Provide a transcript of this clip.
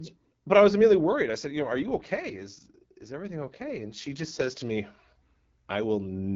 But I was immediately worried. I said, you know, are you okay? Is is everything okay? And she just says to me, I will